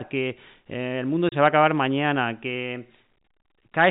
que eh, el mundo se va a acabar mañana, que caes